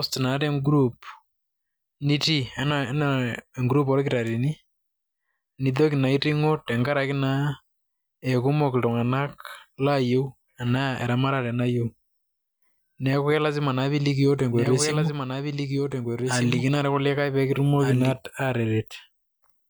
naa tegrup nitii. Enaa egrup orkitarrini, nijoki na itung'o tenkaraki naa ekumok iltung'anak layieu, enaa eramatare nayieu. Neeku lasima na nilikio tenkoitoi esimu, aliki na irkulikae pikitumoki na ataret.